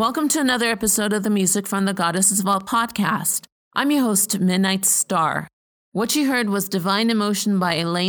to another episode of the Music from the Goddess' Vault podcast. I'm your host, Midnight Star. What you heard was Divine Emotion by Elaine